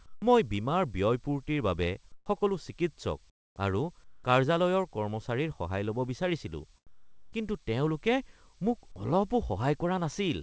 মই বীমাৰ ব্যয়পূৰ্তিৰ বাবে সকলো চিকিৎসক আৰু কাৰ্যালয়ৰ কৰ্মচাৰীৰ সহায় ল’ব বিচাৰিছিলোঁ। কিন্তু তেওঁলোকে মোক অলপো সহায় কৰা নাছিল।